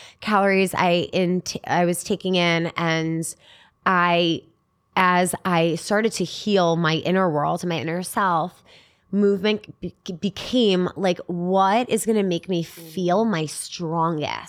calories i in t- i was taking in and i as i started to heal my inner world and my inner self movement be- became like what is going to make me mm-hmm. feel my strongest